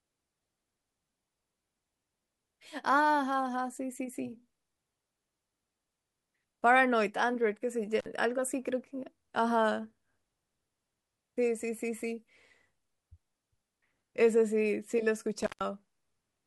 Ajá, ajá, sí, sí, sí. Paranoid, Android, ¿qué sé yo? algo así creo que. Ajá, sí, sí, sí, sí. Ese sí, sí lo he escuchado.